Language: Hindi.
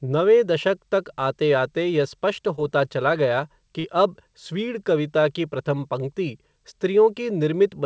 नवें दशक तक आते आते, यह स्पष्ट होता चला गया, कि अब, स्वीड कविता की प्रथम पंक्ति, स्त्रियों की निर्मित